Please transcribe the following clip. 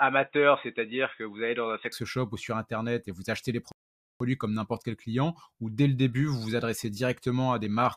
amateur, c'est-à-dire que vous allez dans un sex shop ou sur Internet et vous achetez les produits comme n'importe quel client, ou dès le début, vous vous adressez directement à des marques